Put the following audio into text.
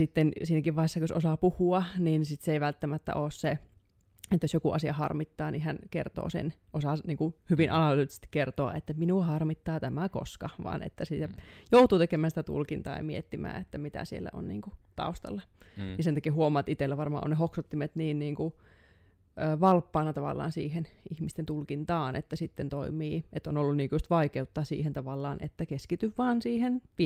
sitten siinäkin vaiheessa, kun osaa puhua, niin sit se ei välttämättä ole se, että jos joku asia harmittaa, niin hän kertoo sen, osaa niin kuin hyvin mm. analyyttisesti kertoa, että minua harmittaa tämä koska, vaan että siitä mm. joutuu tekemään sitä tulkintaa ja miettimään, että mitä siellä on niin kuin taustalla. Mm. Ja sen takia huomaat itsellä varmaan on ne hoksottimet niin, niin kuin, valppaana tavallaan siihen ihmisten tulkintaan, että sitten toimii, että on ollut niinku just vaikeutta siihen tavallaan, että keskity vaan siihen